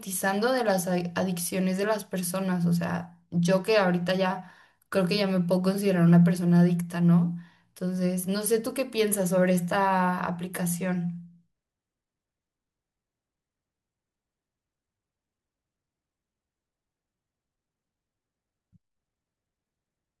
monetizando de las ad- adicciones de las personas. O sea, yo que ahorita ya creo que ya me puedo considerar una persona adicta, ¿no? Entonces, no sé tú qué piensas sobre esta aplicación.